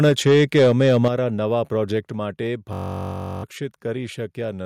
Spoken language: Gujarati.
છે કે અમે અમારા નવા પ્રોજેક્ટ માટે સુરક્ષિત કરી શક્યા